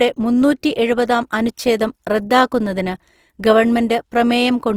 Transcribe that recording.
മുന്നൂറ്റിഎഴുപതാം അനുച്ഛേദം റദ്ദാക്കുന്നതിന് ഗവണ്മെന്റ് പ്രമേയം